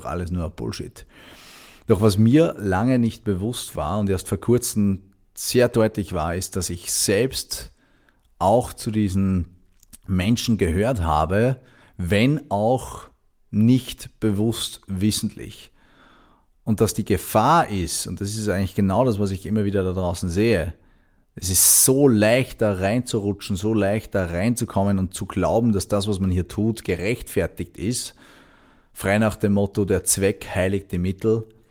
alles nur Bullshit. Doch was mir lange nicht bewusst war und erst vor kurzem sehr deutlich war, ist, dass ich selbst auch zu diesen Menschen gehört habe, wenn auch nicht bewusst wissentlich. Und dass die Gefahr ist, und das ist eigentlich genau das, was ich immer wieder da draußen sehe, es ist so leicht da reinzurutschen, so leicht da reinzukommen und zu glauben, dass das, was man hier tut, gerechtfertigt ist, frei nach dem Motto, der Zweck heiligt die Mittel